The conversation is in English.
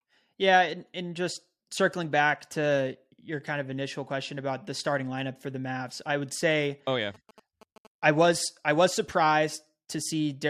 Yeah, and, and just circling back to your kind of initial question about the starting lineup for the Mavs, I would say, oh yeah, I was I was surprised to see Derrick